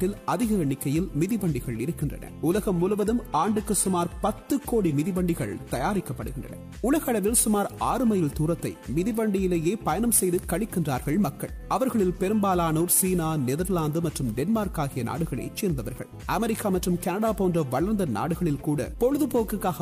அதிக எண்ணிக்கை எண்ணிக்கையில் மிதிவண்டிகள் இருக்கின்றன உலகம் முழுவதும் ஆண்டுக்கு சுமார் பத்து கோடி மிதிவண்டிகள் தயாரிக்கப்படுகின்றன உலக அளவில் சுமார் ஆறு மைல் தூரத்தை மிதிவண்டியிலேயே பயணம் செய்து கழிக்கின்றார்கள் மக்கள் அவர்களில் பெரும்பாலானோர் சீனா நெதர்லாந்து மற்றும் டென்மார்க் ஆகிய நாடுகளைச் சேர்ந்தவர்கள் அமெரிக்கா மற்றும் கனடா போன்ற வளர்ந்த நாடுகளில் கூட பொழுதுபோக்குக்காக